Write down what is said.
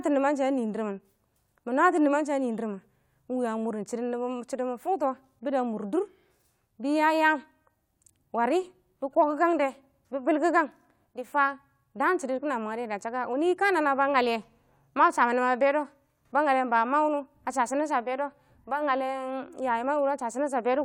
nɪmansha a nɪɪn dɪrr mɪn, mɪ nwatɔ nɪmansha a nɪɪn dɪrr mɪn a mʊr shɪdo mɪ fʊkto bɪ mʊr dʊr bɪ ya yaan warɪ, bɪ kɔkɪkang dɛ, bɪ bɪlkɪkang dɪ fa daan shɪdɔ kɪna mangdɛ a chak kakka, wʊnɪ kana ba ngal yɛ ma sha mɪ nama bɛ dɔ, ba nglalɛn baba ma wʊnɔ, shashɪ nasa bɛ dɔ, ba ngallɛn yayama wʊnɔ sha shɪ nasa bɛdɔ